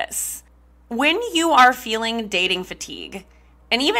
this. When you are feeling dating fatigue, and even